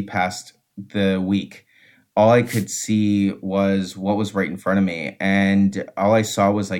past the week. All I could see was what was right in front of me. And all I saw was like